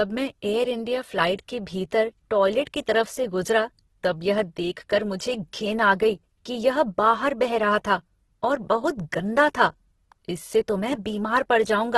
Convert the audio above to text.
मैं Air India flight के भीतर टॉयलेट की तरफ से गुजरा तब यह देख कर मुझे घिन आ गई कि यह बाहर बह रहा था और बहुत गंदा था। इससे तो मैं बीमार पड़ जाऊँगा।